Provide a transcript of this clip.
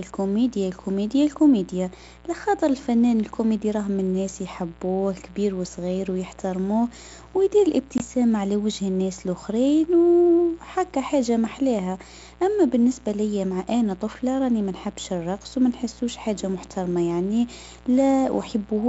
الكوميديا الكوميديا الكوميديا الفنان الكوميدي راه من ياس يحبوه كبير وصغير ويحترموه ويدير الابتسامة على وجه الناس لخرين حتى حاجة ماحلاها اما بالنسبة ليا انا طفلة راني ما نحبش الرقص وما نحسوش حاجة محترمة يعني. لا احبه